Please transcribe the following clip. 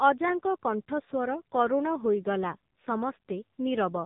ଅଜାଙ୍କ କଣ୍ଠସ୍ଵର କରୁଣ ହୋଇଗଲା, ସମସ୍ତେ ନିରବ।